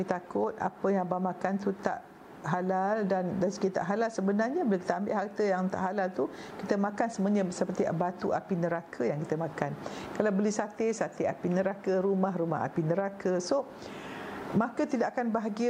takut apa yang abang makan tu tak halal dan dan kita halal sebenarnya bila kita ambil harta yang tak halal tu kita makan semuanya seperti batu api neraka yang kita makan kalau beli sate sate api neraka rumah rumah api neraka so maka tidak akan bahagia